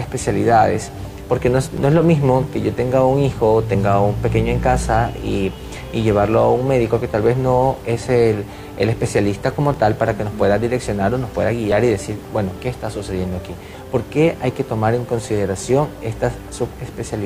subespecialidades, porque no es, no es lo mismo que yo tenga un hijo, tenga un pequeño en casa y y llevarlo a un médico que tal vez no es el, especialista como tal para que nos pueda direccionar o nos pueda guiar y decir, bueno, ¿qué está sucediendo aquí? ¿Por qué hay que tomar en consideración estas subespecialidades